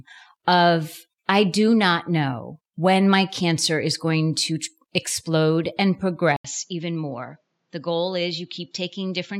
of I do not know when my cancer is going to explode and progress even more. The goal is you keep taking different